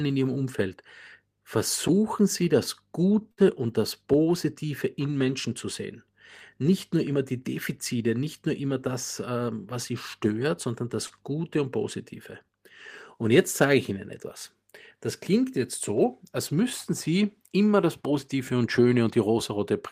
in Ihrem Umfeld. Versuchen Sie, das Gute und das Positive in Menschen zu sehen. Nicht nur immer die Defizite, nicht nur immer das, ähm, was Sie stört, sondern das Gute und Positive. Und jetzt zeige ich Ihnen etwas. Das klingt jetzt so, als müssten Sie immer das Positive und Schöne und die rosarote